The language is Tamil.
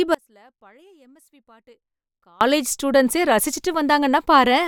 காலேஜ் ஸ்டூடண்ட்ஸே ரசிச்சிட்டு வந்தாங்கன்னா பாரேன்!